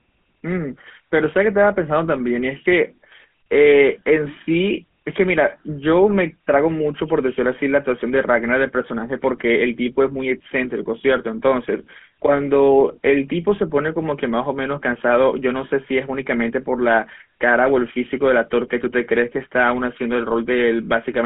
Mm, pero sabes que estaba pensando también, y es que eh, en sí, es que mira, yo me trago mucho, por decirlo así, la actuación de Ragnar del personaje, porque el tipo es muy excéntrico, ¿cierto? Entonces, cuando el tipo se pone como que más o menos cansado, yo no sé si es únicamente por la cara o el físico del actor que tú te crees que está aún haciendo el rol de él, básicamente